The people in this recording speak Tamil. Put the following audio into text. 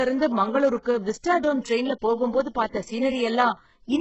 இருந்து மங்களூருக்கு விஸ்டாடோம் டிரைன்ல போகும்போது பார்த்த சீனரி எல்லாம்